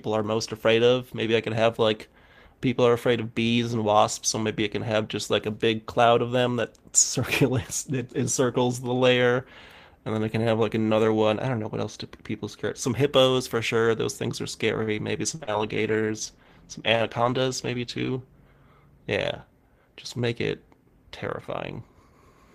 are most afraid of. Maybe I could have like people are afraid of bees and wasps, so maybe I can have just like a big cloud of them that circulates that encircles the layer, and then I can have like another one. I don't know what else do people scare. Some hippos for sure. Those things are scary. Maybe some alligators, some anacondas maybe too. Yeah, just make it terrifying.